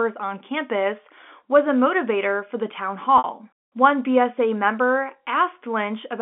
on campus was a motivator for the town hall. One BSA member asked Lynch